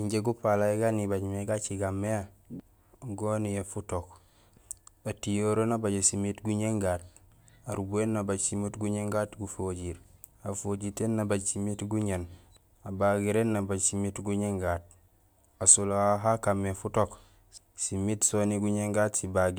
Injé gupalay gan ibaaj mé gacigaam mé goniyee futook. Atiyoree nabajé simiit guñéén gaat, arubahéén nabajé simiit guñéén gaat gufojiir, afojitéén nabajé simiit guñéén, abaligéén nabajé simiit guñéén gaat, asolee hahu ha kaan mé futook simiit soni guñéén gaat sigagiir